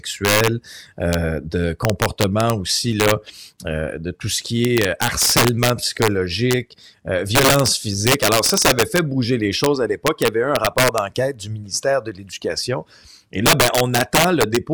sexuelle, euh, de comportements aussi là, de tout ce qui est harcèlement psychologique, violence physique. Alors ça, ça avait fait bouger les choses à l'époque. Il y avait eu un rapport d'enquête du ministère de l'Éducation et là, ben, on attend le dépôt